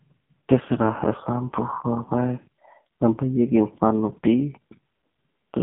tisira esampu oorpaek nabayieki mfano p2859.